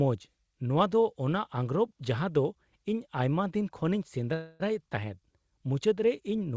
ᱢᱚᱡ ! ᱱᱚᱣᱟ ᱫᱚ ᱚᱱᱟ ᱟᱸᱜᱨᱚᱯ ᱡᱟᱦᱟ ᱫᱚ ᱤᱧ ᱟᱭᱢᱟ ᱫᱤᱱ ᱠᱷᱚᱱᱤᱧ ᱥᱮᱸᱫᱨᱟᱭᱮᱫ ᱛᱟᱦᱮᱸᱫ ᱾ ᱢᱩᱪᱟᱹᱫ ᱨᱮ ᱤᱧ